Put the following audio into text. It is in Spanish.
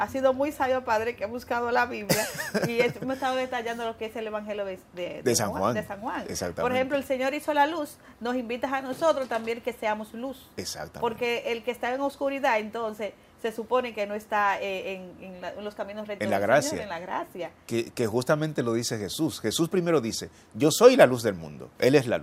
ha sido muy sabio, Padre, que ha buscado la Biblia y hemos estado detallando lo que es el Evangelio de, San, Juan, Exactamente. Por ejemplo, el Señor hizo la luz, nos invitas a nosotros también que seamos luz. Exactamente. Porque el que está en oscuridad, entonces, se supone que no está eh, en, los caminos rectos. En la gracia. en la gracia. Que, justamente lo dice Jesús. Jesús primero dice, yo soy la luz del mundo. Él es la